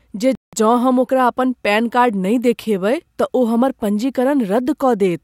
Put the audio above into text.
जे जँ हम ओकरा अपन पैन कार्ड नहि देखाएबै तऽ ओ हमर पञ्जीकरण रद्द कऽ देत।